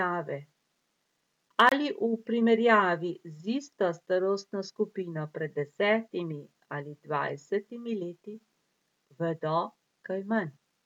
ali v primerjavi z isto starostno skupino pred desetimi ali dvajsetimi leti vedo kaj manj.